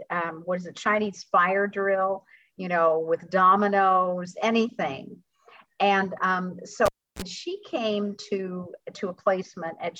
um, what is it, Chinese fire drill, you know, with dominoes, anything. And um, so she came to, to a placement at